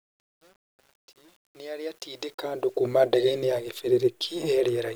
O na nĩ oiga atĩ nĩ arĩ atĩndĩka andũ kuuma ndege-inĩ ya gĩbĩrĩrĩki ĩ rĩerainĩ.